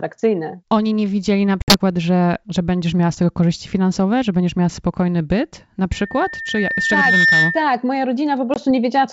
abstrakcyjne. Oni nie widzieli na przykład, że, że będziesz miała z tego korzyści finansowe, że będziesz miała spokojny byt na przykład? Czy jak, z czego tak, to wynikało? Tak, moja rodzina po prostu nie wiedziała, co